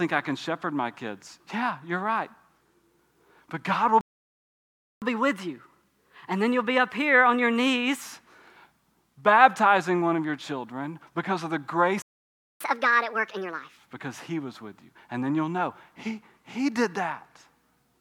think I can shepherd my kids. Yeah, you're right. But God will be with you. And then you'll be up here on your knees baptizing one of your children because of the grace of God at work in your life, because He was with you. And then you'll know He, he did that.